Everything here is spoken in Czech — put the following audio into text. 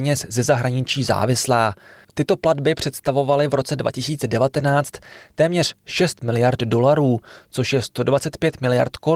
peněz ze zahraničí závislá. Tyto platby představovaly v roce 2019 téměř 6 miliard dolarů, což je 125 miliard